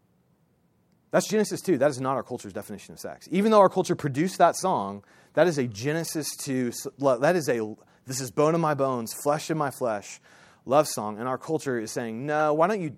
That's Genesis 2. That is not our culture's definition of sex. Even though our culture produced that song, that is a Genesis 2, that is a, this is bone of my bones, flesh of my flesh love song. And our culture is saying, no, why don't you